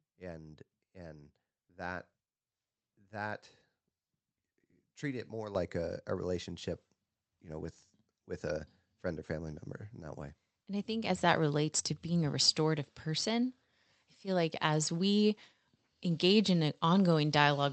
Mm. And and that that treat it more like a, a relationship, you know, with with a friend or family member in that way. And I think as that relates to being a restorative person, I feel like as we engage in an ongoing dialogue